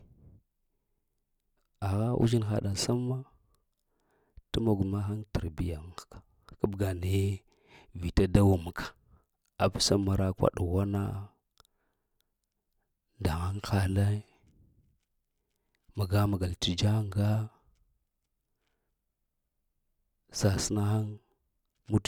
aha uzhinhaɗa səma t mog mahaŋ tarbiya mahga tabga naye, vita da wumka apsa marakw ɗughwana nda hankale, maga-maga t dzaŋa sasəna haŋ